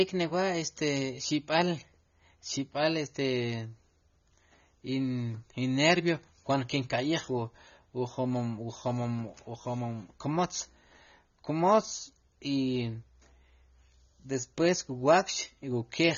ne wa xib'al, xib'al este in nervio ataq kin ka'yij wu jun jomon kmatz, kmatz i despues wu wakx i wu keej